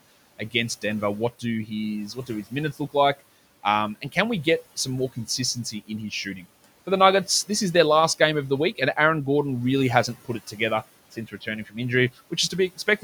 against Denver. What do his what do his minutes look like? Um, and can we get some more consistency in his shooting? For the Nuggets, this is their last game of the week, and Aaron Gordon really hasn't put it together since returning from injury, which is to be expected.